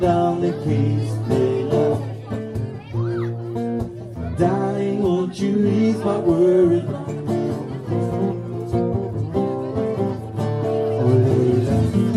down the key ease my worry.